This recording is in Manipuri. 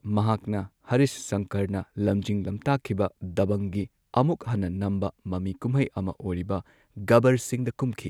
ꯃꯍꯥꯛꯅ ꯍꯔꯤꯁ ꯁꯪꯀꯔꯅ ꯂꯝꯖꯤꯡ ꯂꯝꯇꯥꯛꯈꯤꯕ ꯗꯕꯪꯒꯤ ꯑꯃꯨꯛ ꯍꯟꯅ ꯅꯝꯕ ꯃꯃꯤ ꯀꯨꯝꯍꯩ ꯑꯃ ꯑꯣꯏꯔꯤꯕ ꯒꯕꯕꯔ ꯁꯤꯡꯗ ꯀꯨꯝꯈꯤ꯫